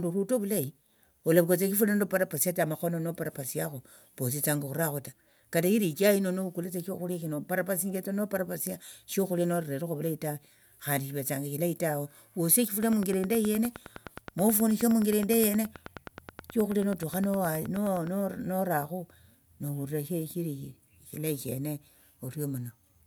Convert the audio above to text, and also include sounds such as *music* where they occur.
orute ovulayi olavukulatsa eshifulia noparapasiatsa amakhono noparapasiakho mbu otsitsanga okhurakhu ta kata nili ichai hino novukulatsa eshokhulia shino oparapasinjiatsa noparapasia shokhulia nolarerekhu ovulayi ta khandi shivetsanga eshilayi tawe wosie eshifulia munjira indayi yene mofunishe munjira indayi yene shokhulia notukha nowa *hesitation* norakhu nohulira shili shilahi shene orio muno.